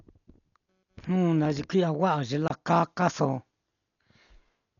jnu naá ye kui'ya wa'a ye lakaso.